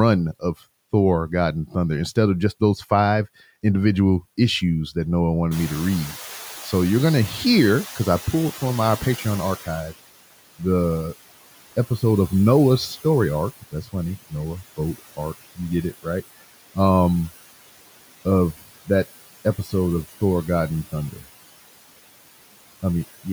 run of Thor, God and Thunder instead of just those five individual issues that Noah wanted me to read. So you're going to hear, because I pulled from our Patreon archive the episode of Noah's story arc. That's funny. Noah, boat, arc. You get it, right? Um, of that episode of Thor, God, and Thunder. I mean, yeah,